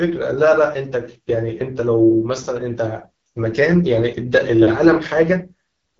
الفكرة لا لا انت يعني انت لو مثلا انت في مكان يعني الد- العالم حاجة